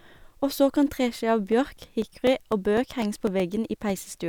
Og så kan treski av bjørk, hickory og bøk henges på veggen i peisestua.